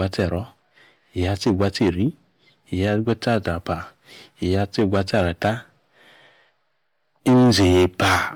ishieatseguatseri ishieatseguatseguatsarata mzeepa.